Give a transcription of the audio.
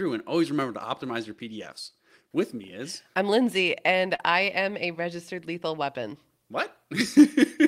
Drew, and always remember to optimize your PDFs. With me is. I'm Lindsay, and I am a registered lethal weapon. What?